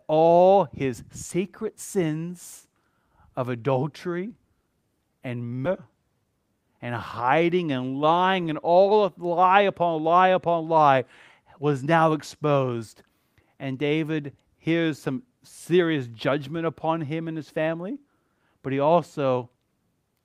all his secret sins of adultery and and hiding and lying and all lie upon lie upon lie was now exposed. And David hears some serious judgment upon him and his family, but he also